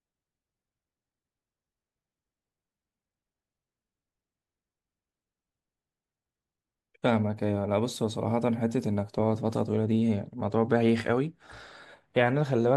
فاهمك ايوه لا بص هو صراحة حتة انك تقعد فترة طويلة دي يعني موضوع بايخ قوي يعني انا خلي